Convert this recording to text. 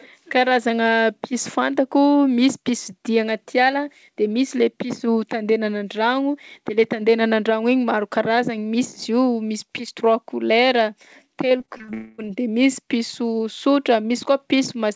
Karazagna piso fantako: misy pisodia agnaty ala de misy le piso tandenana an-dragno de le tadenana an-dragno igny maro karazagny: misy izy io misy piso trois kolera, telo kolokony de misy piso sotra, de misy koa piso